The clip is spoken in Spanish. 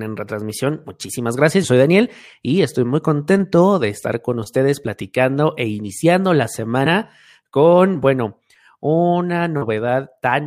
en retransmisión. Muchísimas gracias, soy Daniel y estoy muy contento de estar con ustedes platicando e iniciando la semana con, bueno, una novedad tan,